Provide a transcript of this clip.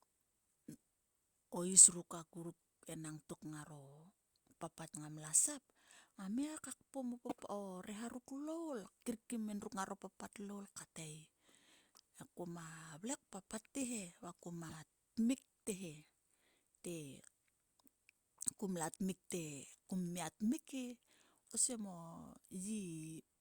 Is ruk akuruk evangtok ngaro papat ngam la sap ngam ngai ka kpom o reha ruk loul kir kim endruk ngaro papat loul kat ei. He koma vle kpapat te we kama tmik te he te kum la tmik te kum mia tmik e. Osem o gi